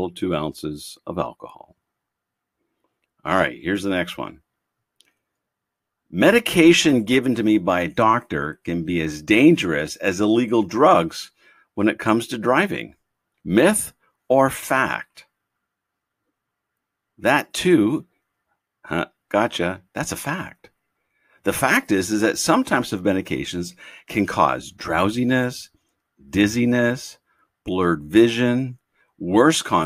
two ounces of alcohol. All right, here's the next one. Medication given to me by a doctor can be as dangerous as illegal drugs when it comes to driving. Myth or fact. That too, huh, gotcha, that's a fact. The fact is, is that some types of medications can cause drowsiness, dizziness, blurred vision, worse